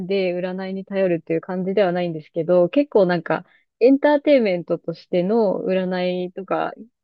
で占いに頼るっていう感じではないんですけど、結構なんか、エンターテインメントとしての占いとか、